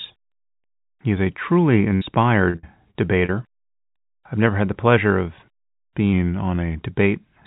He is a truly inspired debater. I've never had the pleasure of being on a debate